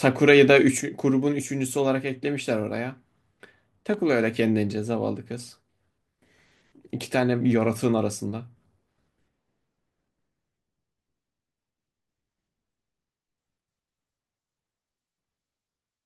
Sakura'yı da üç, grubun üçüncüsü olarak eklemişler oraya. Takılıyor öyle kendince zavallı kız. İki tane yaratığın arasında.